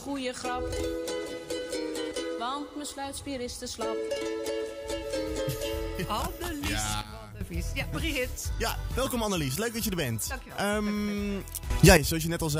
goede grap. Want mijn sluitspier is te slap. Annelies ja. van Ja, Brigitte. Ja, welkom Annelies. Leuk dat je er bent. Dankjewel. Um, Dankjewel. Ja, zoals je net al